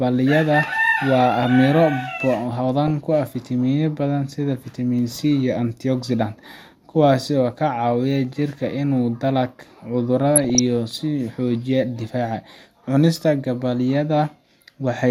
gabbaldayaha waa miro hodan ku ah fiitamiinno badan sida fiitamiin C iyo antioxidants, kuwaas oo ka caawiya jirka inuu la dagaallamo cudurrada iyo inuu xoojiyo difaaca. Cunista gabbaldayaha waxay